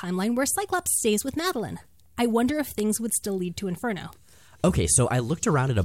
timeline where Cyclops stays with Madelyne? I wonder if things would still lead to Inferno. Okay, so I looked around at a